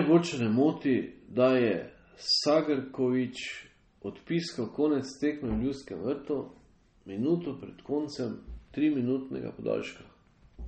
Mariborčane moti, da je Sagrković odpiskal konec tekme v Ljudskem vrtu minuto pred koncem triminutnega podaljška.